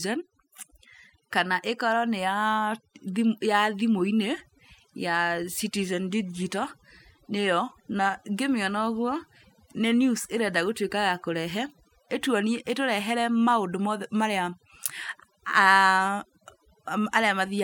kana ĩkorwo nĩ ya thimũ-inĩ ya Citizen Digital, nĩyo na ngĩmĩona ũguo, nĩ news ĩrenda gũtuĩka ya kũrehe, ĩtũrehere maũndũ mothe marĩa arĩa mathiaga